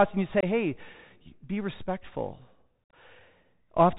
and you say, hey, be respectful.